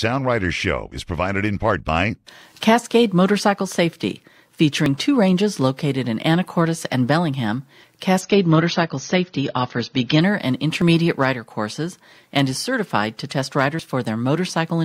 Sound Riders Show is provided in part by Cascade Motorcycle Safety, featuring two ranges located in Anacortes and Bellingham. Cascade Motorcycle Safety offers beginner and intermediate rider courses and is certified to test riders for their motorcycle